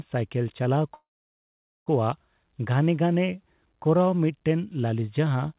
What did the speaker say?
cycle ᱪᱟᱞᱟᱣ ᱠᱚᱣᱟᱜ ᱜᱷᱟᱱᱮ ᱜᱷᱟᱱᱮ ᱠᱚᱨᱟᱣ ᱢᱤᱫᱴᱮᱱ ᱞᱟᱹᱞᱤᱥ ᱡᱟᱦᱟᱸ